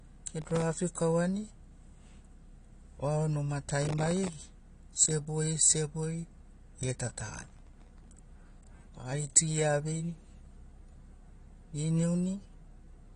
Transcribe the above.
Ketle afiukauani vau numa tarimari sebori sebori getatagani. Gari ti aveini giniuni,